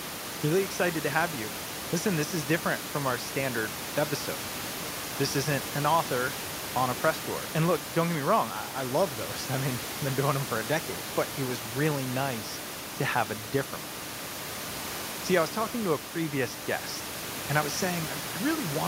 Really excited to have you. Listen, this is different from our standard episode. This isn't an author on a press tour. And look, don't get me wrong, I, I love those. I mean, been doing them for a decade, but it was really nice to have a different one. See, I was talking to a previous guest and I was saying, I really want